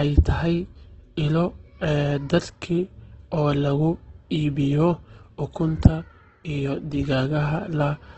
ay tahay ilo dakhli oo lagu iibiyo ukunta iyo digaagga la